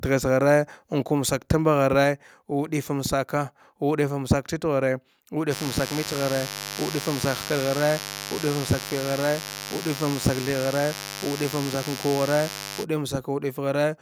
teghes ghare, mkusak tmba ghare, wu'ifen saka, wu'ifen sak titghare, wu'ifen sak mice ghare, wu'ifem sak hkar ghare, wu'ife misak fe'e ghare, w'ifen msak thed ghare, wu'ife msak mku ghare, wu'ife msak wu'if ghare,